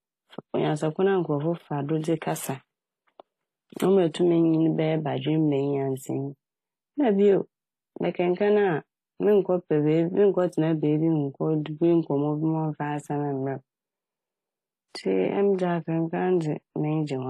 - onyansakwan a nkorɔfo fa do dze kasa. Ɔma etum nyin bɛyɛ badwembanyi nyansanyi. Na bio mekenkaan a mennkɔpɛ beebi- mennkɔtsena beebi ma mennkedzi nkɔmmɔ bi ma ɔmmfa asɛm mbrɛ m'.Ntsi emi dze akenkan dze m'enyi gye ho